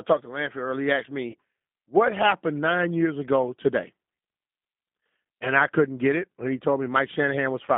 talked to Lanford earlier, he asked me, What happened nine years ago today? And I couldn't get it when he told me Mike Shanahan was